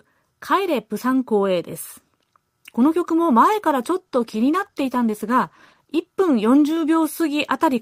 「帰れプサン公営」ですこの曲も前からちょっと気になっていたんですが1分40秒過ぎあたり